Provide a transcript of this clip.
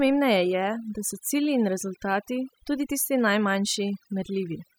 Najpomembneje je, da so cilji in rezultati, tudi tisti najmanjši, merljivi.